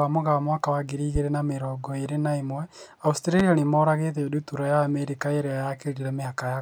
wa Mũgaa mwaka wa ngiri igĩrĩ na mĩrongo ĩrĩ na ĩmwe, Australia nĩmoragĩte ndutura ya Amerika na ĩrĩa yakĩrire mĩhaka ya